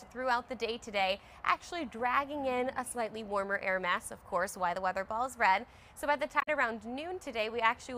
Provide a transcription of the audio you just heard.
throughout the day today, actually dragging in a slightly warmer air mass, of course, why the weather ball is red. So by the time around noon today, we actually